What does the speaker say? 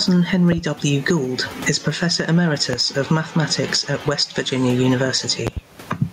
cousin Henry W. Gould is Professor Emeritus of Mathematics at West Virginia University.